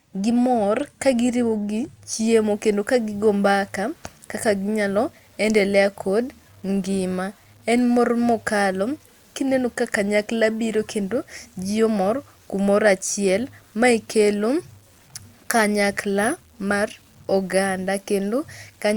gimor ka giriwo gi chiemo kendo ka gi goyo mbaka, kaka ginyalo endelea kod ngima. En mor mokalo, kineno ka kanyakla biro, kendo ji omor kumoro achiel. Mae kelo kanyakla mar oganda, kendo